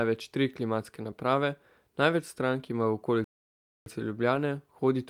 največ tri klimatske naprave, največ strank ima v okolici Ljubljane, hodi